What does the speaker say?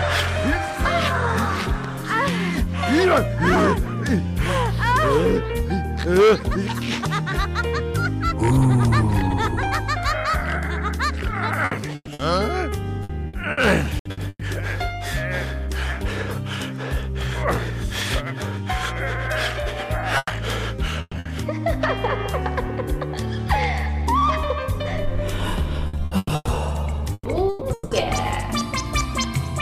Ah!